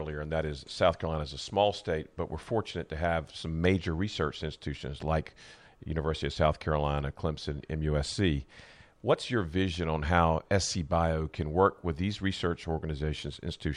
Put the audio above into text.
earlier, and that is South Carolina is a small state, but we're fortunate to have some major research institutions like University of South Carolina, Clemson, MUSC. What's your vision on how SC Bio can work with these research organizations, institutions,